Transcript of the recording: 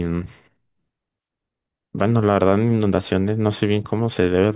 mm, bueno, la verdad, en inundaciones no sé bien cómo se debe de